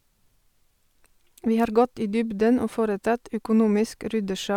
- Vi har gått i dybden og foretatt økonomisk ryddesjau